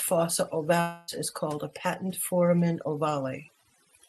fossa ovalis is called a patent foramen ovale.